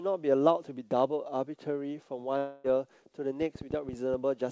not be allowed to be doubled arbitrarily from one year to the next without reasonable